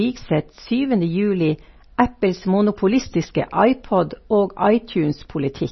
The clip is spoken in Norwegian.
Spigseth 7. juli Apples monopolistiske iPod- og iTunes-politikk.